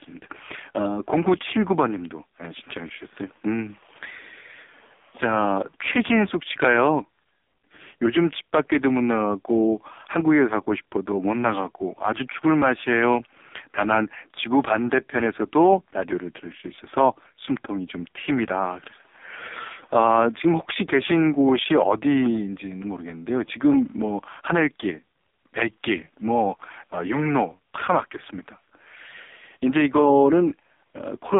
어, 아, 0979번님도 예, 신청해 주셨어요. 음. 자 최진숙 씨가요. 요즘 집 밖에도 못 나가고 한국에 가고 싶어도 못 나가고 아주 죽을 맛이에요. 다만 지구 반대편에서도 라디오를 들을 수 있어서 숨통이 좀 튑니다. 그래서 아, 지금 혹시 계신 곳이 어디인지는 모르겠는데요. 지금 뭐 하늘길, 백길, 뭐 어, 육로 다 막혔습니다. 이제 이거는 어,